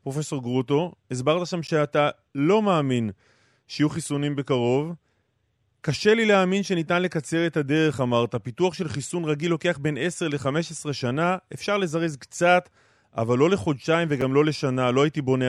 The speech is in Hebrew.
פרופסור גרוטו. הסברת שם שאתה לא מאמין שיהיו חיסונים בקרוב. קשה לי להאמין שניתן לקצר את הדרך, אמרת. פיתוח של חיסון רגיל לוקח בין 10 ל-15 שנה, אפשר לזרז קצת, אבל לא לחודשיים וגם לא לשנה, לא הייתי בונה